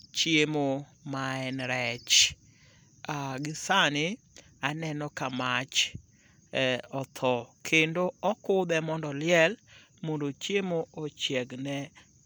chiemo ma en rech. Gi sani aneno ka mach otho kendo okudhe mondo oliel mondo chiemo ochiegne